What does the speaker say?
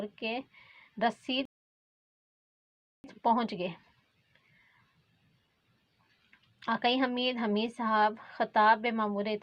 के रसीद पहुंच गए आकई हमीद हमीद साहब ख़ताब बेमामूर